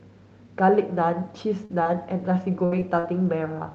garlic naan cheese naan and Nasi Goreng Daging Merah